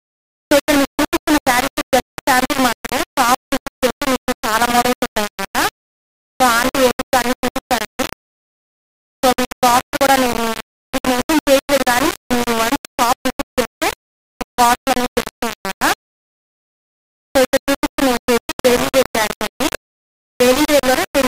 so ఇక్కడ మీకు చూపిస్తున్న శారీస్ జస్ట్ శాంపిల్ మాత్రమే షాప్ విజిట్ చేస్తే మీకు చాలా మోడల్స్ ఉంటాయన్నమాట సో ఆంటీ ఓపిక్గా అన్నీ చూపిస్తారండి సో వీటి కాస్ట్లు కూడా నేను మీకు మెన్షన్ చేయట్లేదు కానీ మీరు వన్స్ షాప్ విజిట్ చేస్తే మీకు కాస్ట్లు అనేవి తెలుస్తాయి అనమాట సో ఇక్కడ చూపిస్తున్న వచ్చేసి డైలీ వేర్ శారీస్ అండి డైలీ వేర్లోనే